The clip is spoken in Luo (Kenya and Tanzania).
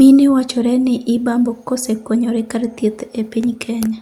mine wachore ni ibambo kosekonyore kar thieth e piny Kenya